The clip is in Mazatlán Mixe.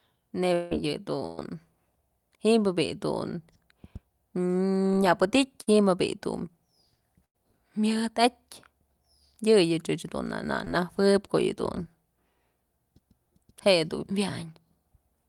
neyb yëdun, ji'ib bi'i dun nyapëdityë ji'im bi'i dun myëdatyë yëyëch ëch dun na najuëb je'e yëdun wyañ.